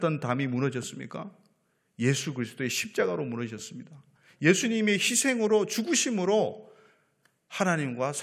담이 무너졌습니까? 예수 그리스도의 십자가로 무너졌습니다. 예수님의 희생으로 죽으심으로 하나님과